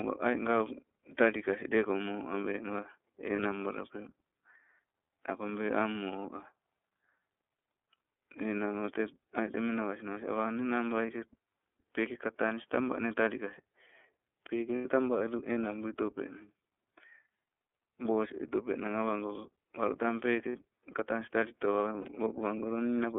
mo abenawa enang balape, apabe ang mo ah. Enang o tee ai, tee menabas namas awa angnee nang waike, peke katanis taba nee talikas, peeke nee taba in enang buitopeng, bose utopeng awago walu tang peke katanistalitoa, woku agolo nnapo